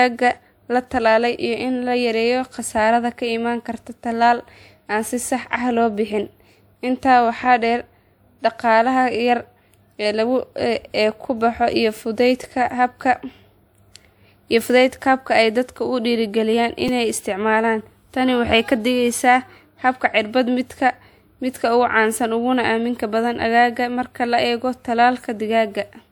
digaagga la tallaalay iyo in la yareeyo khasaaraha ka iman kara tallaal aan si sax ah loo bixin. Intaa waxaa dheer dhaqaalaha yar ee ku baxa iyo fudaydka habka ayaa dadka ku dhiirrigeliya inay isticmaalaan. Tani waxay ka dhigeysaa habka cirbadda midka ugu caansan uguna aaminka badan aaggaaga marka la eego tallaalka digaagga.